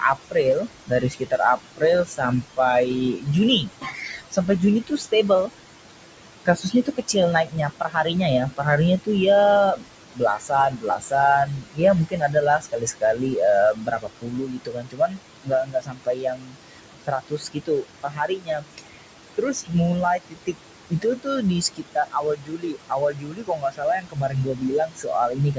April, dari sekitar April sampai Juni. Sampai Juni tuh stable. Kasusnya tuh kecil naiknya per harinya ya. Per harinya tuh ya belasan belasan ya mungkin adalah sekali sekali uh, berapa puluh gitu kan cuman nggak nggak sampai yang seratus gitu perharinya terus mulai titik itu tuh di sekitar awal Juli awal Juli kok nggak salah yang kemarin gue bilang soal ini